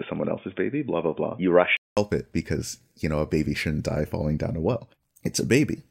it someone else's baby? blah blah blah. You rush to help it because, you know, a baby shouldn't die falling down a well. It's a baby.